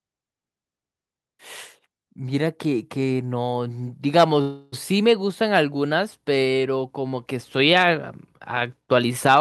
Mira que, que no, n- digamos, sí me gustan algunas, pero como que estoy a- actualizado